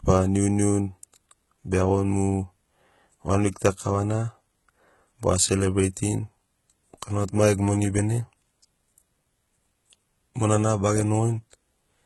baga niuniuni beiagoni mu. Wan wik ta kavana baga selebreitini korana au tu ma gegu moni bene monana ba genogoini